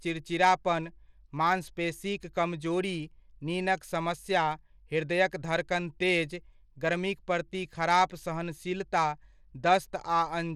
चिड़चिड़ापन, माँसपेशीक कमजोरी, निनक समस्या, हृदयक धड़कन तेज, गर्मीक प्रति खराप सहनशीलता, दस्त आ